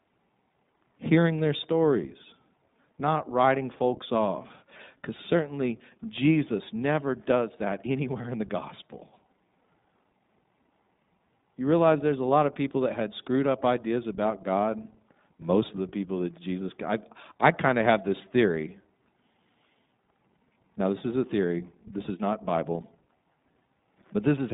hearing their stories, not writing folks off. Because certainly Jesus never does that anywhere in the gospel. You realize there's a lot of people that had screwed up ideas about God. Most of the people that Jesus, I, I kind of have this theory. Now, this is a theory, this is not Bible, but this is